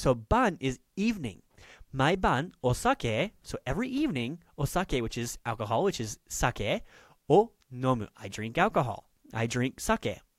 So ban is evening. Mai ban osake, so every evening, osake, which is alcohol, which is sake, o nomu, I drink alcohol. I drink sake.